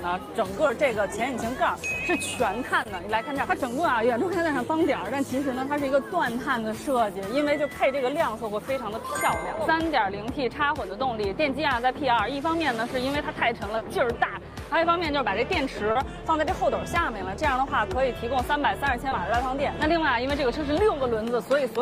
呢，整个这个前引擎盖是全碳的。你来看这儿，它整个啊，远处看像来脏点儿，但其实呢，它是一个断碳的设计，因为就配这个亮色会非常的漂亮。三点零 T 插混的动力电机啊，在 P 二，一方面呢，是因为它太沉了，劲儿大。还有一方面就是把这电池放在这后斗下面了，这样的话可以提供三百三十千瓦的快放电。那另外，因为这个车是六个轮子，所以所